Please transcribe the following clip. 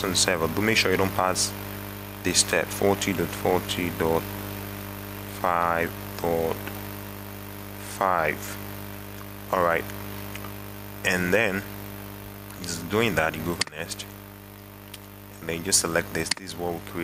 and server but make sure you don't pass this step 40.40.5.5 alright and then just doing that you go next then you just select this this is what we